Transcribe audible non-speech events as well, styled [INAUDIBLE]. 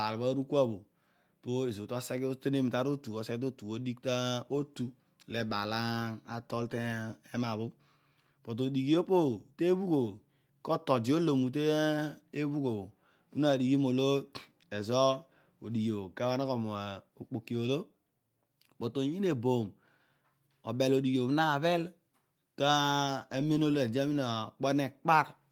ebaal aru kua bha po to oseghe oferemi an aritu oseghe to tu odigh to tu lebaal atol te ama bho ke deo odighi opo bho teebhugh obho ko'todi olo mu [HESITATION] teblaugh obhe pu na digni molo [LAUGHS] ezo odighi obho kanogho ma okpoki, olo kedio oyiin eboom obel odighi bho nabhel ta men olo ede amen okpo nutapar